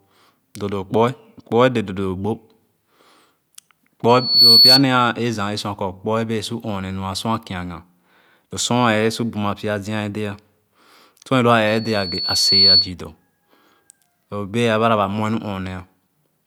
dȯȯdȯȯ Kpue Kpue le dȯȯdȯȯ gbo pyanee a ééh zããn a sua kor kpue bee su nɔɔne nua sor a kvaga sor ééh su buma zva ée de sor a luwa ɛɛ-ɛɛdee a seeya zɔɔ dor bee abara mye nu nɔɔne